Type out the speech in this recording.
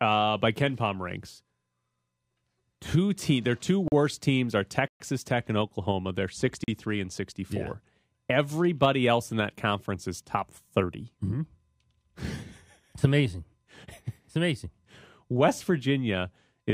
uh, by KenPom ranks, two team their two worst teams are Texas Tech and Oklahoma. They're 63 and 64. Yeah. Everybody else in that conference is top 30. Mm-hmm. It's amazing. It's amazing. West Virginia